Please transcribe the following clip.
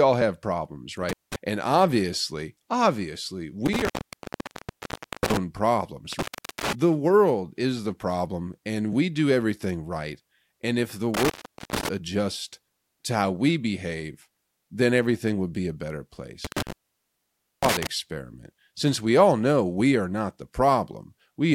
all have problems, right? And obviously, obviously, we own problems, The world is the problem, and we do everything right. And if the adjust to how we behave, then everything would be a better place. experiment since we all know we are not the problem, we